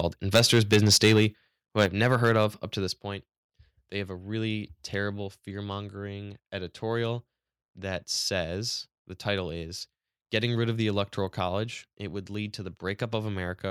called Investors Business Daily, who I've never heard of up to this point. They have a really terrible fear mongering editorial that says the title is Getting Rid of the Electoral College, It Would Lead to the Breakup of America